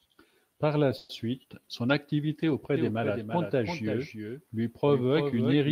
Par la suite, son activité auprès des malades contagieux lui provoque une érysipèle.